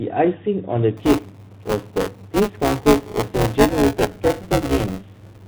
the icing on the cake was that these counters also generated capital gains